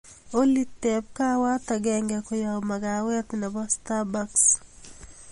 olly teeb kawaat agenge koyob magawet nebo starbucks